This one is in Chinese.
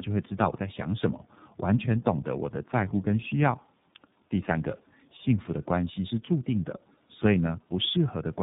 就会知道我在想什么，完全懂得我的在乎跟需要。第三个，幸福的关系是注定的，所以呢，不适合的